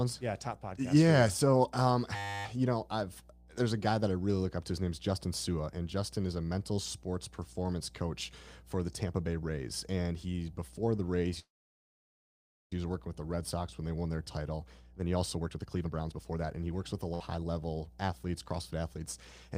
ones? Yeah, top podcasts. Yeah. So um, you know, I've there's a guy that I really look up to. His name's Justin Sua, and Justin is a mental sports performance coach for the Tampa Bay Rays. And he before the Rays, he was working with the Red Sox when they won their title then he also worked with the Cleveland Browns before that, and he works with a lot high level athletes, CrossFit athletes.